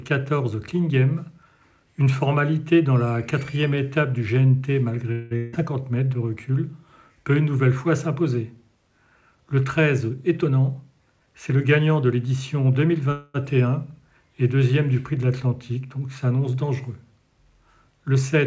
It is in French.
14 Klingem. une formalité dans la quatrième étape du GNT malgré 50 mètres de recul, peut une nouvelle fois s'imposer. Le 13 Étonnant, c'est le gagnant de l'édition 2021 et deuxième du prix de l'Atlantique, donc s'annonce dangereux. Le 7